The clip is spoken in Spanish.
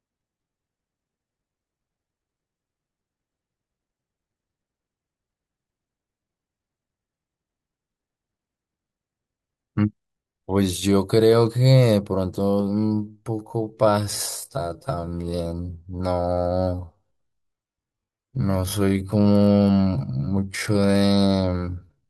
Mm. Pues yo creo que de pronto un poco pasta también, no. No soy como mucho de...